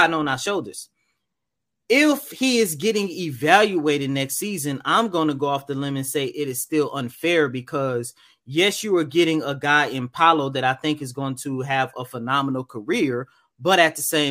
riding on our shoulders if he is getting evaluated next season, I'm going to go off the limb and say it is still unfair because yes, you are getting a guy in Paolo that I think is going to have a phenomenal career, but at the same